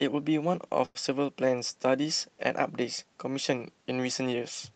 it would be one of several plans studies and updates commissioned in recent years